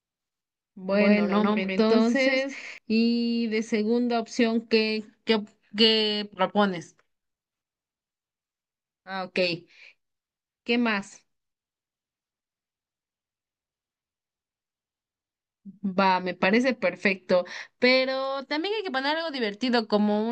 Bueno, nombre, entonces, y de segunda opción, ¿qué, qué, qué propones? Ah, ok. ¿Qué más? Va, me parece perfecto, pero también hay que poner algo divertido como